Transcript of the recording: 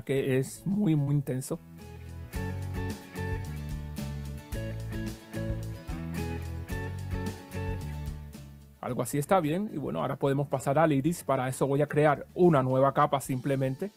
que es muy, muy intenso. algo así está bien. Y bueno, ahora podemos pasar al iris. Para eso voy a crear una nueva capa simplemente.